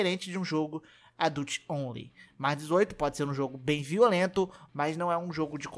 diferente de um jogo adult only. Mais 18 pode ser um jogo bem violento, mas não é um jogo de